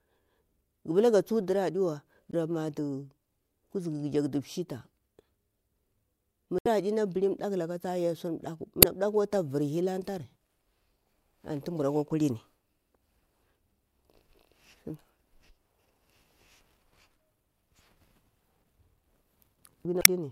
gu palah ga tsuhwa diraha ɗiwa gahrah matu kuzuku gujak shimta muh dirakaɗi nah bakataka tah yasu ɗaku munah ɗakawa tah vari hitantari, antu antu burakwah, kulini mjinah kulini